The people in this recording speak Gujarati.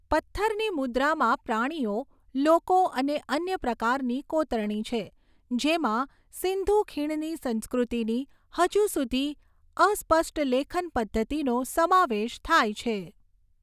પથ્થરની મુદ્રામાં પ્રાણીઓ, લોકો અને અન્ય પ્રકારની કોતરણી છે, જેમાં સિંધુ ખીણની સંસ્કૃતિની હજુ સુધી અસ્પષ્ટ લેખન પદ્ધતિનો સમાવેશ થાય છે.